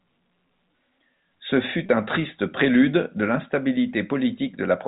Ce fut un triste prélude de l'instabilité politique de la